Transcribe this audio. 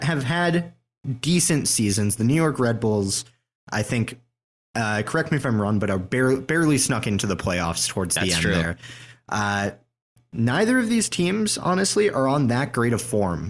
have had decent seasons. The New York Red Bulls, I think, uh, correct me if I'm wrong, but are barely, barely snuck into the playoffs towards That's the end true. there. Uh, neither of these teams, honestly, are on that great of form